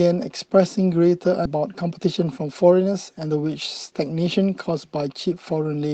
began expressing greater about competition from foreigners and the wage stagnation caused by cheap foreign